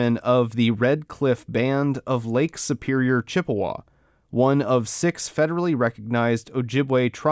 of the Red Cliff Band of Lake Superior Chippewa, one of six federally recognized Ojibwe